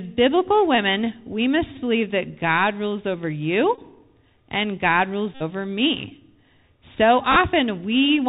biblical women, we must believe that God rules over you and God rules over me. So often we